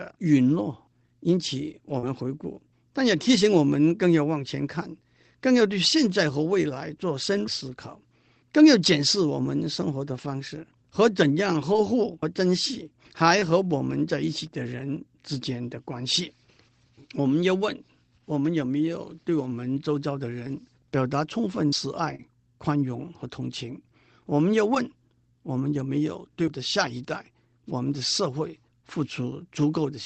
陨落，引起我们回顾。但也提醒我们，更要往前看，更要对现在和未来做深思考，更要检视我们生活的方式和怎样呵护和珍惜还和我们在一起的人之间的关系。我们要问：我们有没有对我们周遭的人表达充分慈爱、宽容和同情？我们要问：我们有没有对的下一代、我们的社会付出足够的